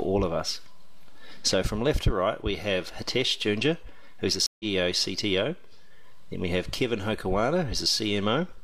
all of us. So, from left to right, we have Hitesh Juneja, who's the CEO CTO. Then we have Kevin Hokoana, who's the CMO.